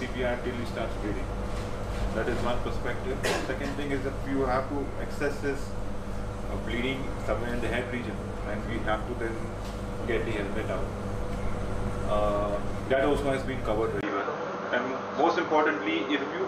CPR till he starts breathing? That is one perspective. Second thing is that you have to access his uh, bleeding somewhere in the head region and we have to then get the helmet out. Uh, that also has been covered very well. And most importantly, if you